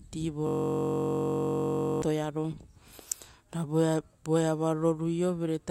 voarore atoiare, ra voa voeava roruiovereita